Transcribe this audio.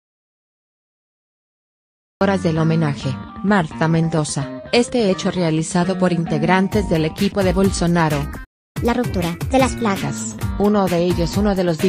del homenaje, Marta Mendoza, este hecho realizado por integrantes del equipo de Bolsonaro, la ruptura de las placas, uno de ellos uno de los